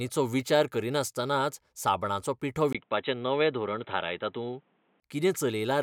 विचार करिनासतनाच साबणाचो पिठो विकपाचें नवें धोरण थारायता तूं? कितें चलयलां